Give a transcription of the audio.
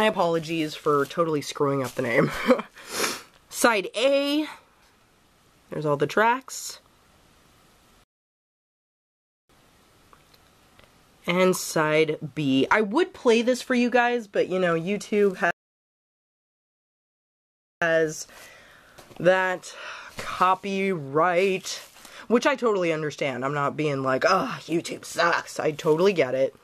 apologies for totally screwing up the name. Side A, there's all the tracks. And side B. I would play this for you guys, but you know, YouTube has that copyright, which I totally understand. I'm not being like, oh, YouTube sucks. I totally get it.